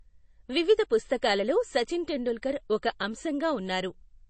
వివిధ పుస్తకాలలో సచిన్ టెండూల్కర్ ఒక అంశంగా ఉన్నారు.